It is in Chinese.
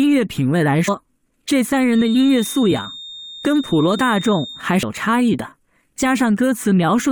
音乐品味来说，这三人的音乐素养跟普罗大众还有差异的。加上歌词描述